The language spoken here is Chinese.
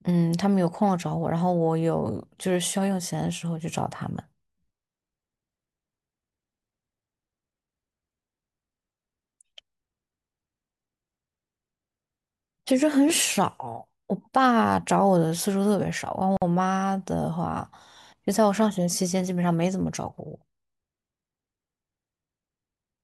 嗯，他们有空了找我，然后我有就是需要用钱的时候去找他们，其实很少。我爸找我的次数特别少，完我妈的话，就在我上学期间基本上没怎么找过我，